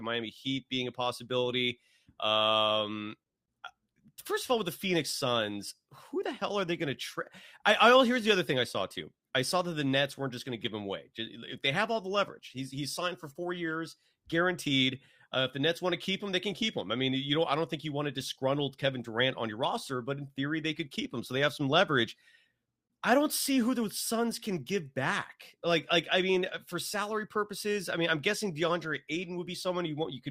miami heat being a possibility um, first of all, with the Phoenix Suns, who the hell are they going to trade? I, I oh, here's the other thing I saw too. I saw that the Nets weren't just going to give him away. If they have all the leverage, he's he's signed for four years, guaranteed. Uh, if the Nets want to keep him, they can keep him. I mean, you know, I don't think you want a disgruntled Kevin Durant on your roster, but in theory, they could keep him, so they have some leverage. I don't see who the Suns can give back. Like, like I mean, uh, for salary purposes, I mean, I'm guessing DeAndre Ayton would be someone you want you could